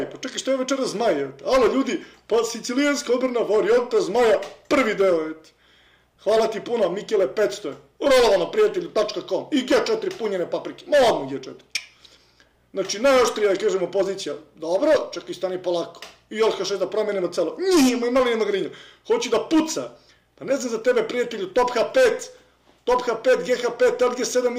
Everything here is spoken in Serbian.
pa čekaj šta je večera zmaje, alo ljudi, pa sicilijanska obrna varijanta zmaja, prvi deo, et. Hvala ti puno, Mikile 500, rolovano prijatelju.com i G4 punjene paprike, malo G4. Znači, najoštrija, kažemo, pozicija, dobro, čekaj, stani polako, i LH6 da promenimo celo, njih, moj mali nema grinja, hoću da puca, pa ne znam za tebe prijatelju, top H5, top H5, GH5, LG7